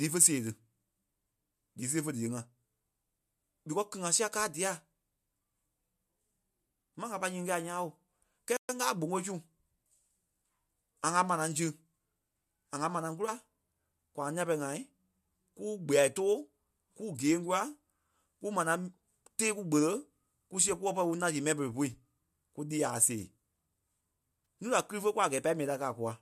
líi fé sêe tí. Lii sêe fé díyee ŋá ɓikɔ kili ŋa sîa káa dîa maŋ a pâi nyiŋi kɛ̂i a ńyãao kɛ́ɛ ŋ́gaa gboŋoi su ŋa ŋá manaŋ sí ŋa ŋá manaŋ kúla kwa ŋá nîa pɛlɛɛ ŋai kúu gbìai tóo kúu geêŋ kúla kúu manaŋ tée kú gbele kú see kú kɛ́ pɛlɛ kú ńâŋ sĩi mɛi pere pûi, kú líi aâ sèe. Núu da kíli fé kûa a gɛ́ɛ é pá é mɛi tá kɛ́ a kúa.